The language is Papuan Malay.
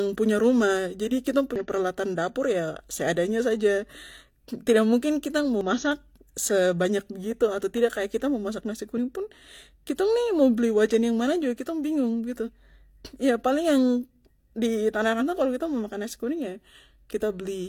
punya rumah jadi kitong punya peralatan dapur yah seadanya saja tra mungkin kita mo masak sebanyak begitu atau tidak kaya kita mau masak nasi kuning pun kitong nih mo beli wajan yang mana juga kitong binggung begitu yah paling yang di tanah rantau kalo kita mo makan nasi kuning yah kita beli